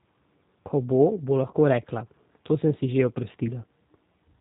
Ko bo, bo lahko rekla: 'To sem si že oprostila'.